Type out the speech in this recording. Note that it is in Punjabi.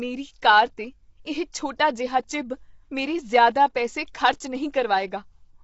ਮੇਰੀ ਕਾਰ 'ਤੇ ਇਹ ਛੋਟਾ ਜਿਹਾ ਚਿੱਬ ਮੇਰੇ ਜ਼ਿਆਦਾ ਪੈਸੇ ਖ਼ਰਚ ਨਹੀਂ ਕਰਵਾਇਗਾ।